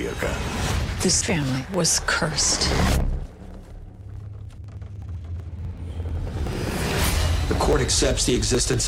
demoníaca. This family was cursed. The court accepts the existence